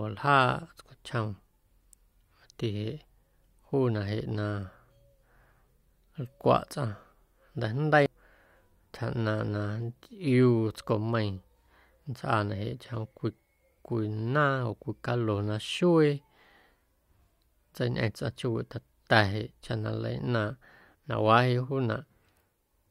oo ljaaꞌ tscochjoom mati jeꞌ juunaꞌ jeꞌ na nlcwaꞌ tsꞌaⁿ nnteijndeiinaꞌ ꞌnaaⁿꞌ na nntꞌiuu tscomeiiⁿ nntsꞌaanaꞌnaꞌ jeꞌ chaꞌ chaꞌjom cwii naaⁿ oo cwii calo na xuee nntseiñꞌeⁿ tsꞌaⁿ chjoowiꞌ ta̱ta̱ jeꞌ chaꞌ na nleiꞌnⁿꞌ nawaaꞌ jeꞌ juunaꞌ